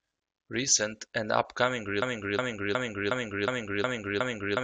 Recent and upcoming releases